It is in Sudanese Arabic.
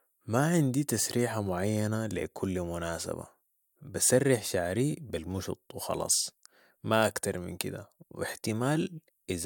ما عندي تسريحه معينه لكل مناسبه بسرح شعري بالمشط وخلاص، ما اكتر من اكده واحتمال اذا